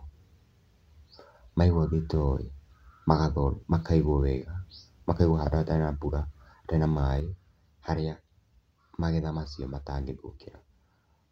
maigwo thitoo ĩ, makaigwo wega makaigwo harĩa hatarĩ na mbura, hatarĩ na maĩ, harĩa magetha macio matangĩthũkĩra,